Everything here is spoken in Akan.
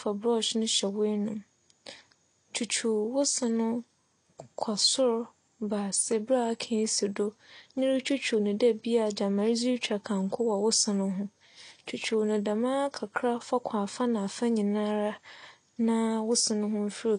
fa brush no hyɛ w'enum. Twutwuw wo se no kͻ sor ba ase ber a aka esi do na irutwutwuw no dɛ bi a gyama edze rutwa kanko wͻ wo se no ho. Twutwuw no dɛmaa kakra fa kͻ afa na afa nyinara na wo se no ho mfir